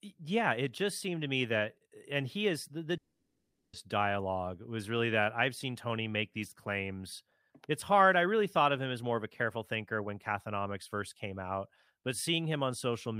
Yeah, it just seemed to me that, and he is the, the this dialogue was really that I've seen Tony make these claims it's hard. I really thought of him as more of a careful thinker when Cathonomics first came out, but seeing him on social